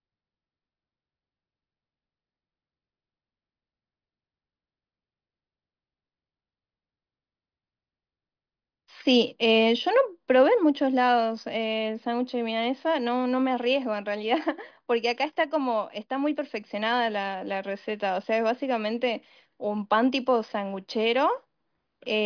Sí, eh, yo no probé en muchos lados eh, el sándwich de milanesa, no, no me arriesgo en realidad, porque acá está como, está muy perfeccionada la, la receta, o sea, es básicamente un pan tipo sanguchero,